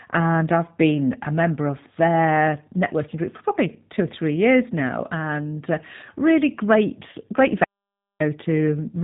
and I've been a member of their networking group for probably two or three years now. And uh, really great, great go to.